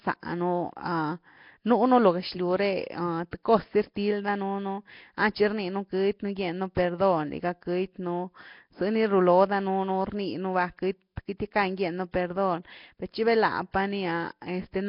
zánu, nuunu lo gexlyw re th cos si rtil danuunu, tchi rniinu queity nú gien nú perdón liga, queity nú zëni ruloo danuunu rninu va, queity-queity gackan gyen nú perdón, per chi vel´na lá pani’a este